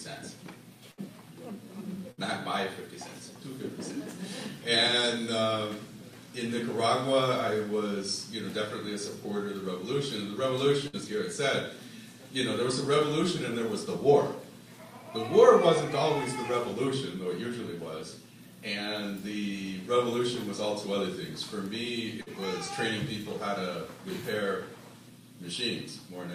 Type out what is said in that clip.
cents. Not by 50 cents, to 50 cents. And um, in Nicaragua, I was, you know, definitely a supporter of the revolution. And the revolution, as Garrett said, you know, there was a revolution and there was the war. The war wasn't always the revolution, though it usually was, and the revolution was also other things. For me, it was training people how to repair machines more than